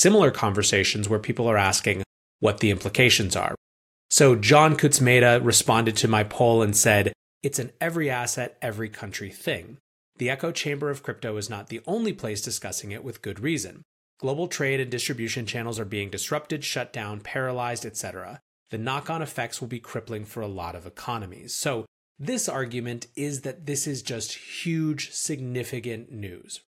similar conversations where people are asking what the implications are. So John Kutzmeda responded to my poll and said, It's an every asset, every country thing the echo chamber of crypto is not the only place discussing it with good reason. Global trade and distribution channels are being disrupted, shut down, paralyzed, etc. The knock on effects will be crippling for a lot of economies. So, this argument is that this is just huge, significant news.